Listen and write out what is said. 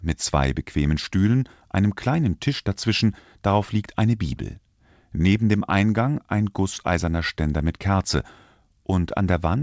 mit zwei bequemen Stühlen, einem kleinen Tisch dazwischen, darauf liegt eine Bibel neben dem Eingang ein gusseiserner Ständer mit Kerze und an der Wand